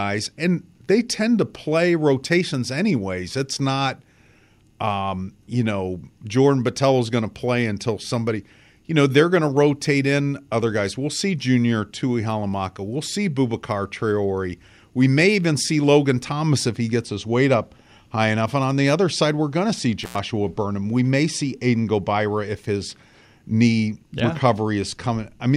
guys, and they tend to play rotations anyways. It's not, um, you know, Jordan is going to play until somebody, you know, they're going to rotate in other guys. We'll see Junior Tuihalamaka. We'll see Boubacar Traore. We may even see Loghan Thomas if he gets his weight up high enough. And on the other side, we're going to see Joshua Burnham. We may see Aiden Gobaira if his knee yeah. recovery is coming. I mean,